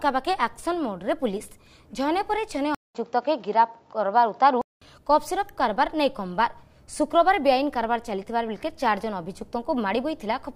অটকাবাকে action মোডরে police ঝনে পরে ছনে অভিযুক্তকে গিরাফ করবার উতারু কপ সিরপ কারবার নেই কমবার শুক্রবার বেআইন কারবার চালিবার বেলকে চারজন অভিযুক্ত মাড়ি বইলা